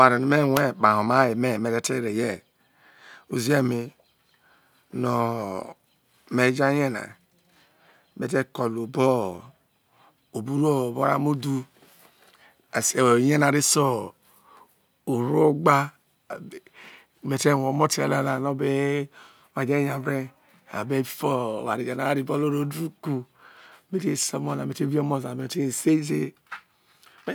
Owere no me ruo kpahe ome mere te re ye uzome no̱ me je̱ na me̱ te ko̱ luo̱ oho̱ obi ru obo oramudhu e̱se iye̱ na re seo oruogba me̱te̱ rue o̱mo̱te̱ nana no je nya vre̱ o̱be fo oware jọ no are̱ ro ibo̱lo ro du kru me te se omo na mete vi ona ote seize